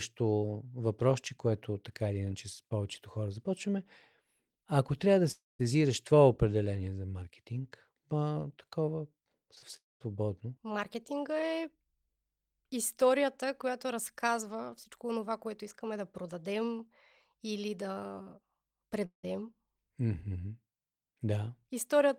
въпросче, което така или иначе с повечето хора започваме. ако трябва да синтезираш това определение за маркетинг, ма, такова съвсем свободно. Маркетинга е историята, която разказва всичко това, което искаме да продадем или да предадем. Mm-hmm. Да. Историята